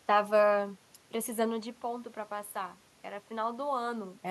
tava precisando de ponto para passar. Era final do ano,